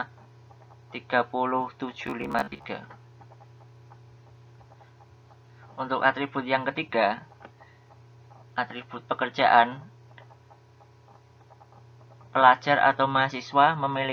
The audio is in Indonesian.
0,30753 untuk atribut yang ketiga, atribut pekerjaan, pelajar atau mahasiswa memiliki